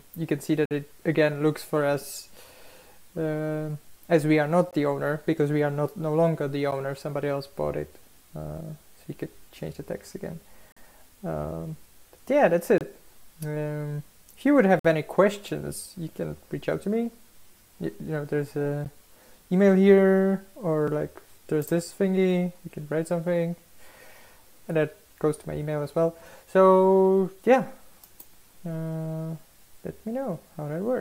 you can see that it again looks for us uh, as we are not the owner because we are not no longer the owner. Somebody else bought it, uh, so you could change the text again. Um, yeah, that's it. Um, if you would have any questions, you can reach out to me. You, you know, there's a email here or like there's this thingy, you can write something, and that goes to my email as well. So yeah, uh, let me know how that